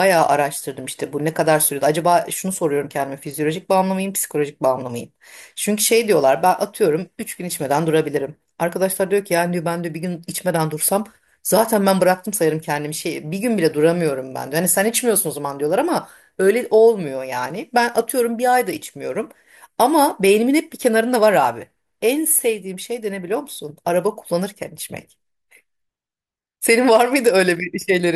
bayağı araştırdım işte bu ne kadar sürede. Acaba şunu soruyorum kendime fizyolojik bağımlı mıyım, psikolojik bağımlı mıyım? Çünkü şey diyorlar ben atıyorum 3 gün içmeden durabilirim. Arkadaşlar diyor ki yani diyor ben de bir gün içmeden dursam zaten ben bıraktım sayarım kendimi. Şey, bir gün bile duramıyorum ben diyor. Hani sen içmiyorsun o zaman diyorlar ama öyle olmuyor yani. Ben atıyorum bir ayda içmiyorum. Ama beynimin hep bir kenarında var abi. En sevdiğim şey de ne biliyor musun? Araba kullanırken içmek. Senin var mıydı öyle bir şeylerin?